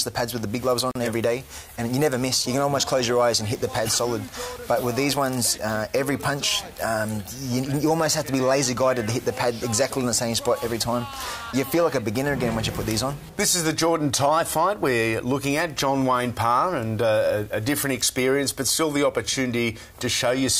the pads with the big gloves on every day, and you never miss. You can almost close your eyes and hit the pad solid. But with these ones, uh, every punch, um, you, you, almost have to be laser guided to hit the pad exactly in the same spot every time. You feel like a beginner again once you put these on. This is the Jordan Ty fight we're looking at, John Wayne Parr, and uh, a different experience, but still the opportunity to show your